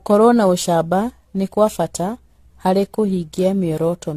Gũkorwo na ũcamba nĩ kwa bata harĩ kũhingia mĩoroto